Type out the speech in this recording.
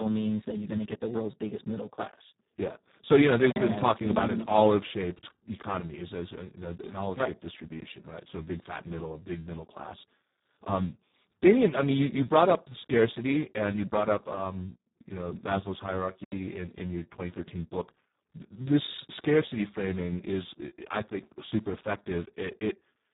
means that you're going to get the world's biggest middle class. Yeah. So you know they've and, been talking about an olive-shaped economy as, as a, uh, an olive-shaped right. distribution, right? So a big fat middle, a big middle class. Um, Damien, I mean, you, you brought up scarcity and you brought up, um, you know, Maslow's hierarchy in, in your 2013 book. This scarcity framing is, I think, super effective. It, it, it